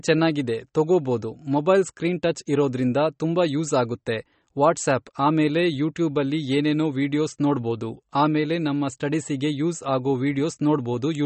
ಚೆನ್ನಾಗಿದೆ ತೊಗೋಬೋದು mobile screen touch ಇರೋದ್ರಿಂದ ತುಂಬ ಯೂಸ್ ಆಗುತ್ತೆ ವಾಟ್ಸಪ್ ಆಮೇಲೆ ಯೂಟ್ಯೂಬಲ್ಲಿ ಏನೇನೋ ವೀಡಿಯೋಸ್ ನೋಡ್ಬೋದು ಆಮೇಲೆ ನಮ್ಮ ಸ್ಟಡಿಸ್ಸಿಗೆ ಯೂಸ್ ಆಗೋ ವೀಡಿಯೋಸ್ ನೋಡ್ಬೋದು